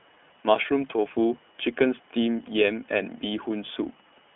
Mushroom Tofu Chicken Steamed Yam and Bee Hoon Soup